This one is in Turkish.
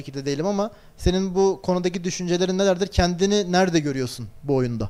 fikirde değilim ama senin bu konudaki düşüncelerin nelerdir? Kendini nerede görüyorsun bu oyunda?